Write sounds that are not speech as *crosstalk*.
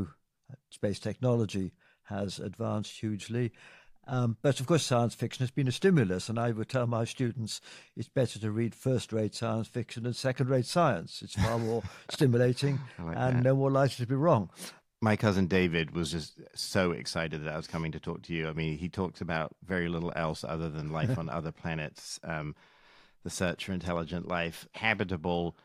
space technology has advanced hugely. Um, but of course, science fiction has been a stimulus, and I would tell my students it's better to read first rate science fiction than second rate science. It's far more *laughs* stimulating like and that. no more likely to be wrong my cousin David was just so excited that I was coming to talk to you. I mean, he talks about very little else other than life on *laughs* other planets. Um, the search for intelligent life, habitable